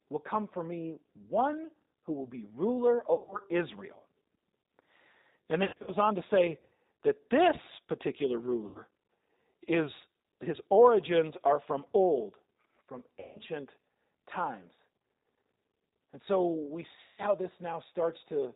will come for me one who will be ruler over Israel. And then it goes on to say that this particular ruler is his origins are from old, from ancient times. And so we see how this now starts to